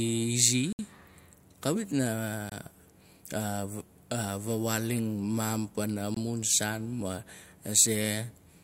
diizi, kawit na va waaling maam pana mun saan, ma aze.